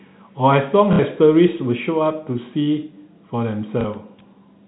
or as long as the show up to see for themself